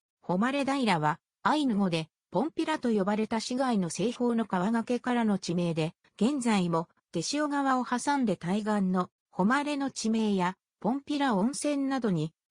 誉平は、アイヌ語で、ポンピラと呼ばれた市街の西方の川掛からの地名で、現在も、手塩川を挟んで対岸の、誉の地名や、ポンピラ温泉などに